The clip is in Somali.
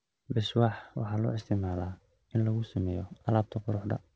Beeswax waxaa loo isticmaalaa in lagu sameeyo alaabta quruxda.